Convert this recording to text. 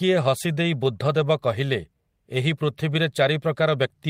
ହସି ଦେଇ ବୁଦ୍ଧଦେବ କହିଲେ ଏହି ପୃଥିବୀରେ ଚାରିପ୍ରକାର ବ୍ୟକ୍ତି